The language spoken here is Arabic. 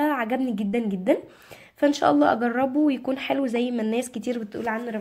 فعجبني جدا جدا آه فان شاء الله اجربه ويكون حلو زي ما الناس كتير بتقول عنه